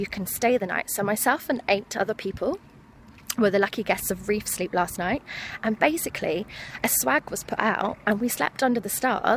can stay the night so myself and eight other people were the lucky guests of reef sleep last night and basically a swag was put out and we slept under the stars